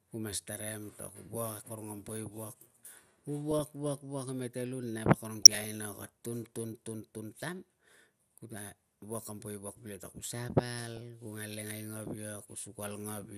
Ku mas taraim ta ku wuak akorong kam poi wuak. Ku wuak, wuak, wuak mete lu nap akorong ti aina ka tun, tun, tun, tun tatam na wuak kam poe wuak bile ta ku sapal, ku nga lengai ngavia, ku sukal